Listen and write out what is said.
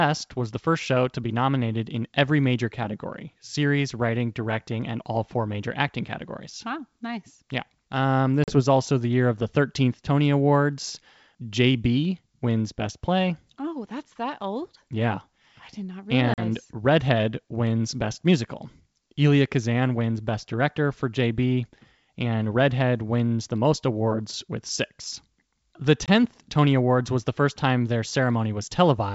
Best was the first show to be nominated in every major category series, writing, directing, and all four major acting categories. Wow, nice. Yeah. Um, this was also the year of the 13th Tony Awards. JB wins Best Play. Oh, that's that old? Yeah. I did not realize. And Redhead wins Best Musical. Elia Kazan wins Best Director for JB and Redhead wins the most awards with six. The 10th Tony Awards was the first time their ceremony was televised,